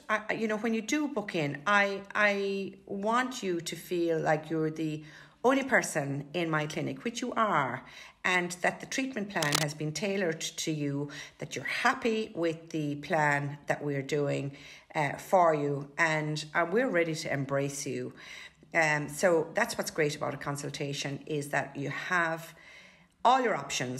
I, you know, when you do book in, I, I want you to feel like you're the only person in my clinic, which you are, and that the treatment plan has been tailored to you, that you're happy with the plan that we're doing uh, for you, and, and uh, we're ready to embrace you. Um, so that's what's great about a consultation is that you have all your options